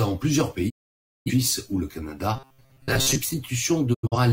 Dans plusieurs pays Suisse ou le Canada, la substitution demeura